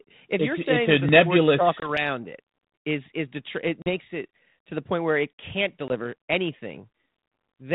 if you're saying it's a the nebulous talk around it is is detri- it makes it to the point where it can't deliver anything,